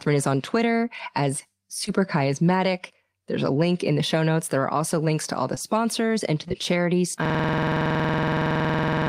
is on Twitter as super There's a link in the show notes. There are also links to all the sponsors and to the charities. I'm